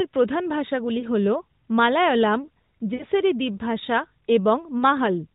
প্রধান ভাষাগুলি হল মালায়লাম, জেসেরি দ্বীপ ভাষা এবং মাহ্‌ল।